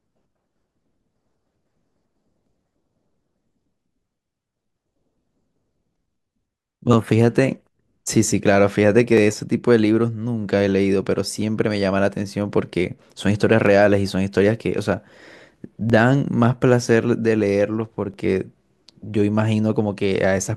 Bueno, fíjate, sí, sí, claro, fíjate que de ese tipo de libros nunca he leído, pero siempre me llama la atención porque son historias reales y son historias que, o sea, dan más placer de leerlos porque yo imagino como que a esas